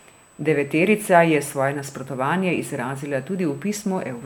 Deveterica je svoje nasprotovanje izrazila tudi v pismu